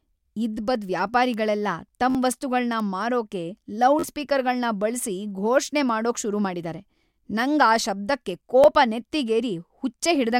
ಇದ್ಬದ್ ವ್ಯಾಪಾರಿಗಳೆಲ್ಲ ತಮ್‌ ವಸ್ತುಗಳ್ನ ಮಾರೋಕೆ ಲೌಡ್‌ಸ್ಪೀಕರ್‌ಗಳ್ನ ಬಳ್ಸಿ ಘೋಷಣೆ ಮಾಡೋಕ್‌ ಶುರು ಮಾಡಿದಾರೆ, ನಂಗ್ ಆ ಶಬ್ದಕ್ಕೆ ಕೋಪ ನೆತ್ತಿಗೇರಿ ಹುಚ್ಚೇ